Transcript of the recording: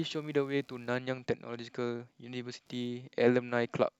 show me the way to Nanyang Technological University Alumni Club